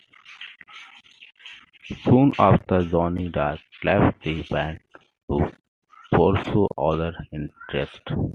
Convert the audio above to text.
Soon after, Johnny Dark left the band to pursue other interests.